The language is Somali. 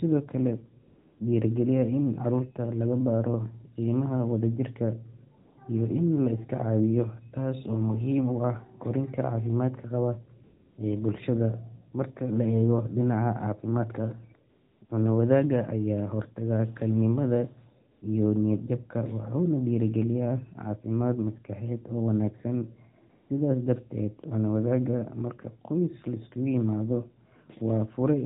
sidoo kale dhiirrigeliyaa in caruurta lagu baro qiimaha wadajirka iyo in la iska caawiyo, taas oo muhiim u ah korriinka caafimaadka qaba ee bulshada. Marka la eego dhinaca caafimaadka, cunno wadaagga ayaa ka hortagta kalinimada iyo niyad-jabka, wuxuuna dhiirrigeliyaa caafimaad maskaxeed oo wanaagsan. Sidaas darteed, cunno wadaagga marka qoys liskugu yimaado waa fure